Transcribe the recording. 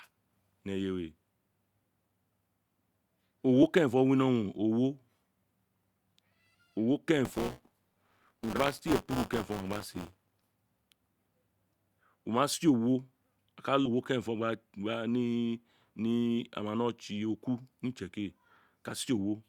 ni eyen owo kerenfo winoron o owo owo kerenfo urun fi gba se epuru kerenfo owun a gba se wo ma se owo a ka lo owo kerenfo gba gba ni a ma no tse oku ni itsekiri a ka se owo